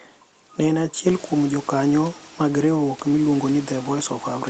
Ne en achiel kuom jokanyo mag riwruok miluongo ni "The Voice of